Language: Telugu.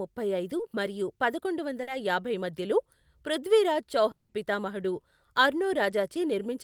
ముప్పై ఐదు మరియు పదకొండు వందల యాభై మధ్యలో పృథ్వీరాజ్ చౌహాన్ పితామహుడు అర్నోరాజాచే